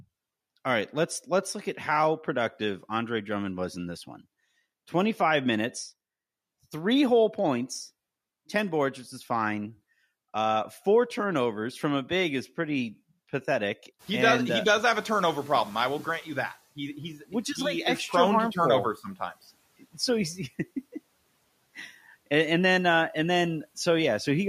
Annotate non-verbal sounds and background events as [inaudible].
All right, let's let's look at how productive Andre Drummond was in this one. 25 minutes, three whole points, 10 boards, which is fine. Uh, four turnovers from a big is pretty pathetic. He does uh, he does have a turnover problem. I will grant you that. He he's which is he like is prone harmful. to turnovers sometimes. So he's [laughs] And, and then uh, and then so yeah, so he